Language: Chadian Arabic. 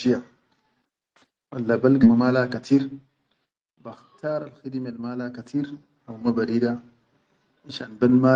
shiya, walla balga amma mala katir, bakhtar khidimel mala katir haw ma ba rida finshan bel mala,